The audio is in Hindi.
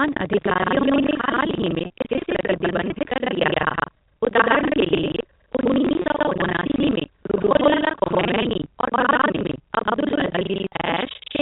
अधिकारियों ने हाल ही में इसे प्रतिबंधित कर दिया था, उदाहरण के लिए, उन्नीस सौ उनासी में रुहोल्लाह खोमैनी और बाद में अब्दुल अज़ीज़ ऐश